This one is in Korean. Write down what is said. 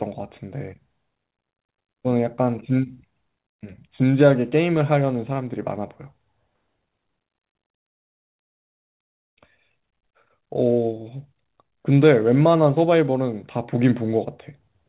것 같은데, 이거는 약간 진, 음, 진지하게 게임을 하려는 사람들이 많아 보여. 오, 근데 웬만한 서바이벌은 다 보긴 본 것 같아.